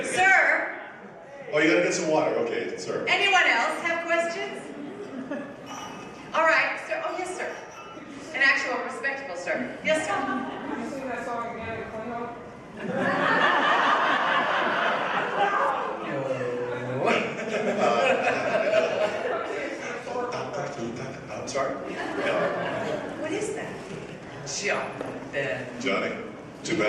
Sir. Oh, you gotta get some water. Okay, sir. Anyone else have questions? All right, sir. Oh, yes, sir. An actual respectable sir. Yes, sir. sorry? Yeah. What is that? Jumping. Johnny. Too bad